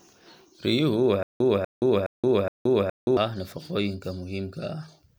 Riyuhu waxay ah nafaqooyinka muhiimka ah.